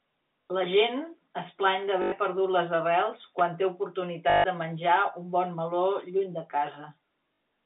La gent es plany d'haver perdut les arrels quan té oportunitat de menjar un bon meló lluny de casa.